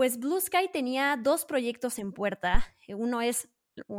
pues Blue Sky tenía dos proyectos en puerta. Uno es